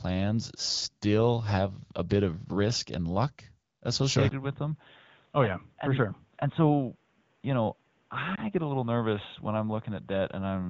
plans still have a bit of risk and luck associated sure. with them oh yeah and, for sure and so you know i get a little nervous when i'm looking at debt and i'm